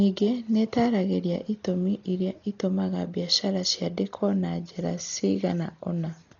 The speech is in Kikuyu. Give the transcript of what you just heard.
Ningĩ nĩ ĩtaaragĩria itũmi iria itũmaga biacara ciandĩkwo na njĩra cigana ũna.